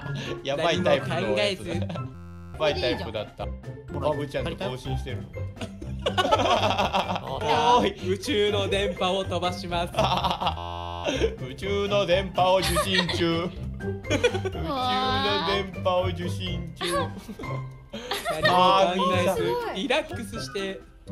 やばいタイプのやつやばいタイプだったバブちゃんと交信してるの い宇宙の電波を飛ばします 宇宙の電波を受信中 宇宙の電波を受信中何も考えずリラックスして